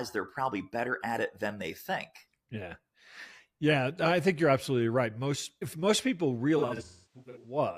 they're probably better at it than they think. Yeah. Yeah, I think you're absolutely right. Most if most people realize that's what it was,